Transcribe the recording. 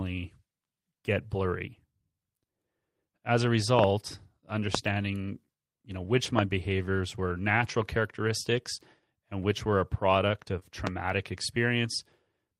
get blurry as a result, understanding you know which my behaviors were natural characteristics and which were a product of traumatic experience